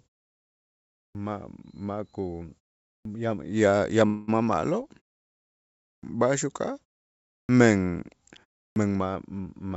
ma'-ma' ku ya ya ya ma'-ma' ma'lo' b'a'ax uka'aj, men ma' ma'